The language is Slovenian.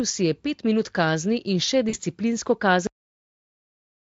si je pet minut kazni in še disciplinsko kazen